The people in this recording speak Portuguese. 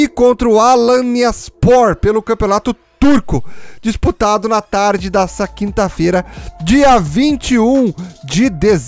e contra o Alanyaspor pelo Campeonato Turco, disputado na tarde dessa quinta-feira, dia 21 de